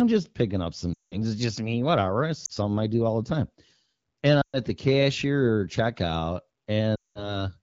I'm just picking up some things. It's just me, whatever. It's something I do all the time. And at the cashier checkout, and